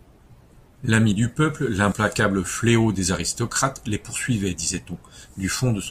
L'Ami du peuple, l'implacable fléau des aristocrates, les poursuivait, disait-on, du fond de son